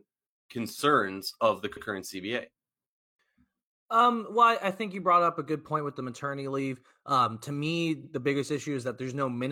concerns of the current CBA? Um, well, I think you brought up a good point with the maternity leave. Um, to me, the biggest issue is that there's no